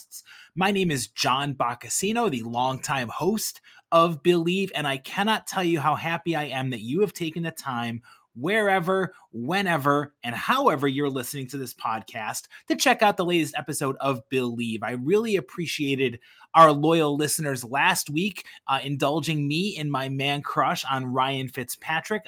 My name is John Boccasino, the longtime host of Believe, and I cannot tell you how happy I am that you have taken the time wherever, whenever, and however you're listening to this podcast to check out the latest episode of Believe. I really appreciated our loyal listeners last week uh, indulging me in my man crush on Ryan Fitzpatrick.